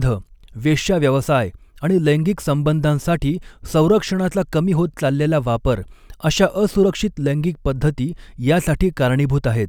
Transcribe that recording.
वेश्याव्यवसाय आणि लैंगिक संबंधांसाठी संरक्षणाचा कमी होत चाललेला वापर अशा असुरक्षित लैंगिक पद्धती यासाठी कारणीभूत आहेत.